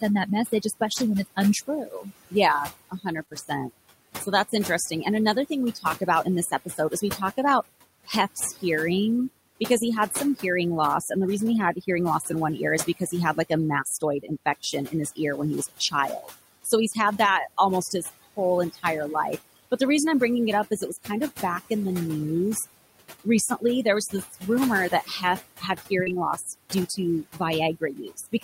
send that message especially when it's untrue. Yeah, 100%. So that's interesting. And another thing we talk about in this episode is we talk about Hef's hearing because he had some hearing loss. And the reason he had hearing loss in one ear is because he had like a mastoid infection in his ear when he was a child. So he's had that almost his whole entire life. But the reason I'm bringing it up is it was kind of back in the news recently there was this rumor that Hef had hearing loss due to Viagra use because I